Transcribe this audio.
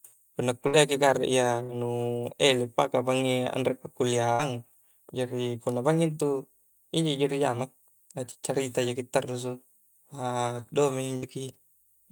punna kullia ki garek iya nu elek pa ka bangngi anrek pa kulliang jari punna bangngi intu injo ji ri jama, a cakcarita jaki tarrusu `akdomeng jaki,